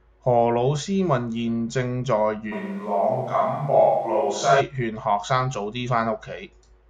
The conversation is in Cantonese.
何老師問現正在元朗錦壆路西勸學生早啲返屋企